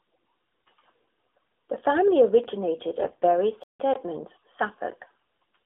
The family originated at Bury Saint Edmunds, Suffolk.